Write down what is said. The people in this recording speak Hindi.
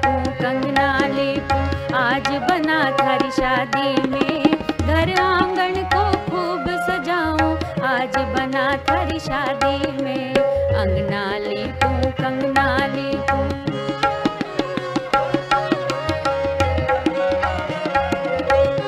शादी में अंगनाली तू कंगनाली तू